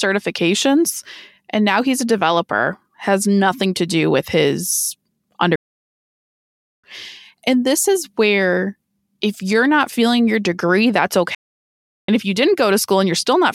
certifications, and now he's a developer, has nothing to do with his undergraduate And this is where, if you're not feeling your degree, that's okay. And if you didn't go to school and you're still not